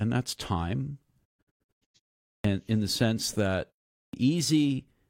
and that's time. And in the sense that the easy